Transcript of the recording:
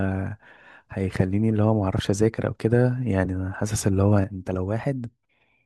هيخليني اللي هو ما اعرفش اذاكر او كده يعني انا حاسس اللي هو انت لو واحد